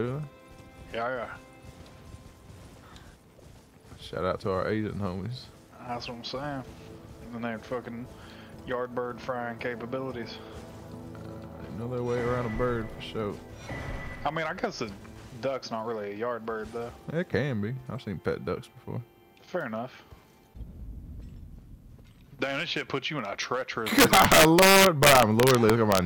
Do they? Yeah, yeah. Shout out to our Asian homies. That's what I'm saying. And their fucking yardbird frying capabilities. Uh, another way around a bird for sure. I mean, I guess a duck's not really a yardbird though. It can be. I've seen pet ducks before. Fair enough. Damn, this shit puts you in a treacherous. God, Lord, but I'm lordly. Look at my